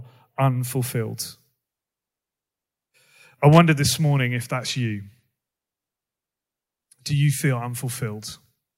unfulfilled. I wondered this morning if that's you. Do you feel unfulfilled?